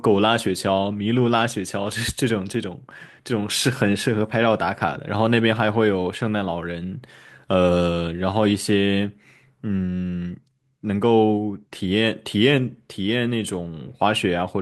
狗拉雪橇、麋鹿拉雪橇这这种这种这种是很适合拍照打卡的。然后那边还会有圣诞老人，呃，然后一些嗯，能够体验体验体验那种滑雪啊，或